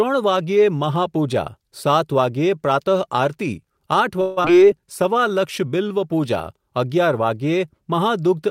ત્રણ વાગ્યે મહાપૂજા, સાત વાગ્યે પ્રાતઃ આરતી, આઠ વાગ્યે સવાલક્ષ બિલ્વ પૂજા, અગિયાર વાગ્યે મહાદુગ્ધ